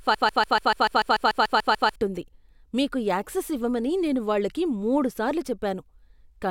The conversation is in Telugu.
లేనట్టుంది. మీకు యాక్సెస్ ఇవ్వమని నేను వాళ్లకి మూడు సార్లు చెప్పాను,